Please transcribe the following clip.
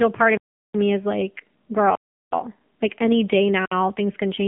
part of me is like, girl, like any day now, things can change